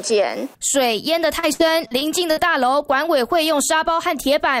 见。水淹的太深，临近的大楼管委会用沙。包和铁板